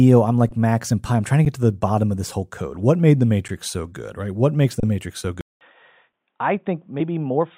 Neo, I'm like Max and Pi. I'm trying to get to the bottom of this whole code. What made the Matrix so good, right? What makes the Matrix so good? I think maybe more